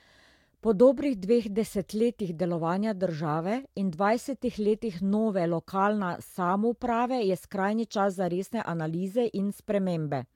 Po dobrih dveh desetletjih delovanja države in dvajsetih letih nove lokalna samouprave je skrajni čas za resne analize in spremembe.